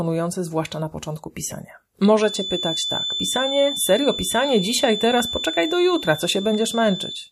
przekonujący, zwłaszcza na początku pisania. Możecie pytać tak, pisanie, serio pisanie, dzisiaj, teraz, poczekaj do jutra, co się będziesz męczyć.